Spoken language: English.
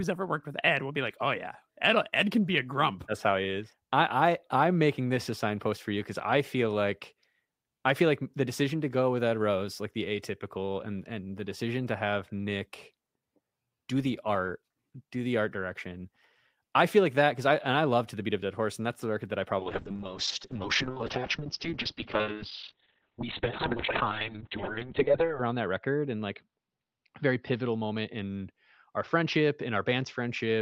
ever worked with ed will be like oh yeah ed ed can be a grump that's how he is i i i'm making this a signpost for you because i feel like I feel like the decision to go with Ed Rose, like the atypical, and and the decision to have Nick do the art, do the art direction. I feel like that because I and I love To the Beat of Dead Horse, and that's the record that I probably have the most emotional attachments to, just because we spent time so much place. time touring yeah. together around that record, and like very pivotal moment in our friendship, in our band's friendship,